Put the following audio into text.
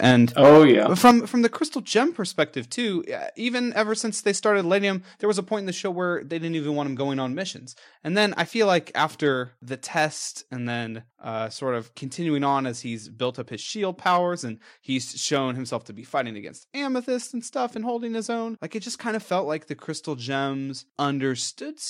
and oh yeah, from from the crystal gem perspective too. Even ever since they started him, there was a point in the show where they didn't even want him going on missions, and then I feel like after the test, and then uh, sort of continuing on as he's built up his shield powers, and he's shown himself to be fighting against Amethyst and stuff, and holding his own. Like it just kind of felt like the crystal gems understood